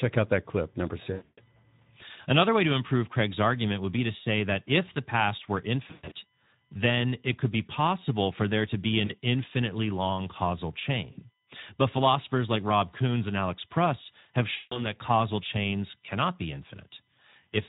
check out that clip, number six. Another way to improve Craig's argument would be to say that if the past were infinite, then it could be possible for there to be an infinitely long causal chain. But philosophers like Rob Koons and Alex Pruss have shown that causal chains cannot be infinite. If